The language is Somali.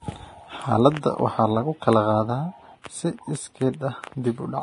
Xaaladda waxaa lagu kala qaadaa si iskeed ah dib u dhac.